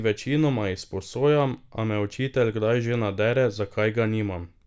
večinoma izposojam, a me učitelj kdaj že nadere, zakaj ga nimam.